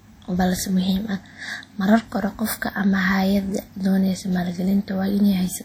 Marka hore qofka ama hay’adda doonaysa maalgelinta waa in ay haysataa